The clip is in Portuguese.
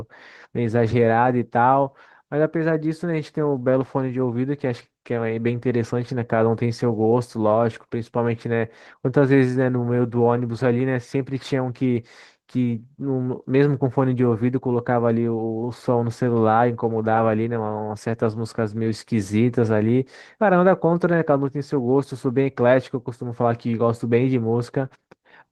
meio exagerada e tal. Mas apesar disso, né, a gente tem um belo fone de ouvido que acho que é bem interessante, né? Cada um tem seu gosto, lógico, principalmente, né? Quantas vezes, né, no meio do ônibus ali, né, sempre tinha um que, que num- mesmo com fone de ouvido, colocava ali o, o som no celular, incomodava ali, né? uma- umas certas músicas meio esquisitas ali. Cara, nada contra, né? Cada um tem seu gosto. Eu sou bem eclético, eu costumo falar que gosto bem de música,